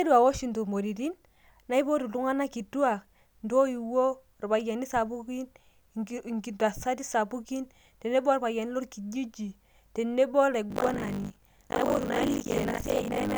aosh intumoritin naipotu iltunganak kituaak ,intoiwuo ,irpayiani sapukin inki intasati sapukin ,tenebo orpayiani lorkijiji ,tenebo olaingwanani naipotu naliki ena siai